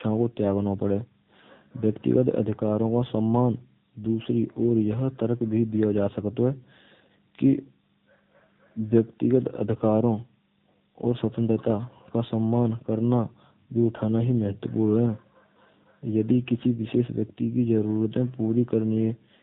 ichchaon ko tyagana padhen. Vyaktigat adhikaro ka samman dusri or yah tark bhi diyo ja sakta ha ki vyaktigat adhikaron aur svatantrta ka samman karna bhi uthana hi mahatvpurn hai. Yadi kisi vishesh vyakti ki jaruraten puri karne